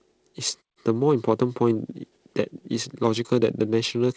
is the more important point that it's logical the the national